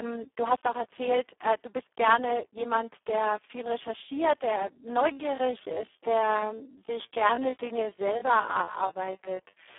Ähm, du hast auch erzählt, äh, du bist gerne jemand, der viel recherchiert, der neugierig ist, der sich gerne Dinge selber erarbeitet.